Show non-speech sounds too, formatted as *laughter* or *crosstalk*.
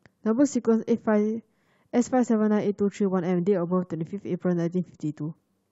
number sequence is *unintelligible* S five seven nine eight two three one M and date of birth twenty fifth April nineteen fifty two